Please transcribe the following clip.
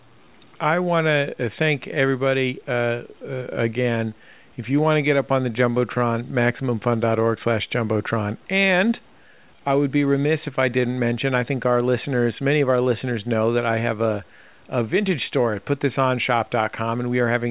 I want to uh, thank everybody again. If you want to get up on the jumbotron, maximumfun.org/jumbotron, and I would be remiss if I didn't mention. I think our listeners, many of our listeners, know that I have a a vintage store at putthisonshop.com and we are having